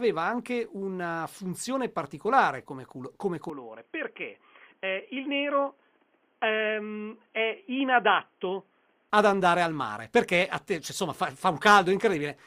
aveva anche una funzione particolare come, come colore, perché eh, il nero ehm, è inadatto ad andare al mare, perché te, cioè, insomma, fa, fa, un caldo incredibile